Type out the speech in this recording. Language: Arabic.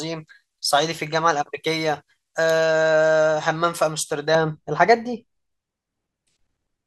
العظيم صعيدي في الجامعة الأمريكية أه همام في أمستردام الحاجات دي